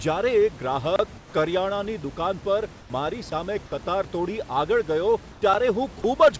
જ્યારે એક ગ્રાહક કરિયાણાની દુકાન પર મારી સામે કતાર તોડી આગળ ગયો ત્યારે હું ખૂબ જ